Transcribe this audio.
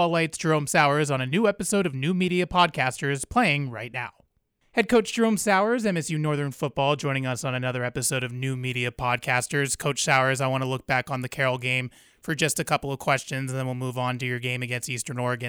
Lights, Jerome Souers, on a new episode of New Media Podcasters playing right now. Head coach Jerome Souers, MSU Northern Football, joining us on another episode of New Media Podcasters. Coach Souers, I want to look back on the Carroll game for just a couple of questions, and then we'll move on to your game against Eastern Oregon